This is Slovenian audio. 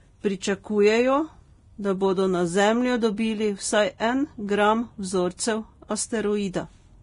Pričakujejo, da bodo na Zemljo dobili vsaj en gram vzorcev asteroida.